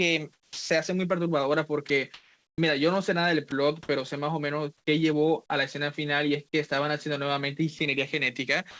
que hace muy perturbadora porque, mira, yo no sé nada del plot, pero sé más o menos qué llevó a la escena final y es que estaban haciendo nuevamente ingeniería genética